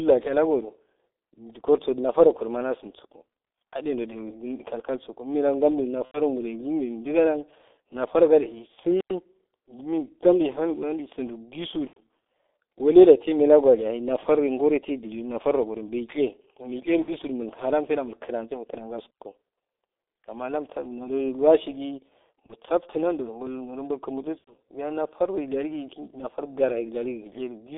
achalagoju gorso natar ungo juma in a sunso ko ajenojo kalkalso ummela gamju nafa amojulimnye umjugajan nafar gaje umsun immeyegamju lhan inquran isunju gisu gole ja iteme lagaruyaye nafar goro itejili n afar ungo beche meche jisuju mulha jan faida muikdanse mwku jan gasko amma jamsan dojol wasigi saftm nanjo jobo imol kiseso weyanafar au hor qaroyaye nafar garo naye iiyaligi che ju